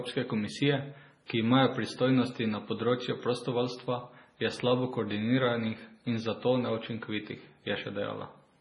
komisije, ki imajo pristojnosti na področju prostovoljstva, je slabo koordiniranih in zato neučinkovitih, je še dejala.